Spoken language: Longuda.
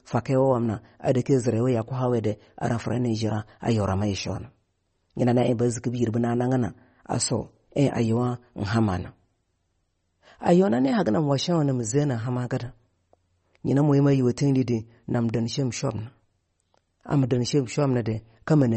fakiwamna a dake ziriwu ya kwahawida ara fira nijaa a yurama yi sheawna nyina a eing ba ziki bu yirna nagina a swo, eing a yuwan hamana a Yunani hagi nan wa shenena nami ze nii hamagada nyina moye ma yiwo telidi nam din shem shwabna amii din shem shwabnidi kama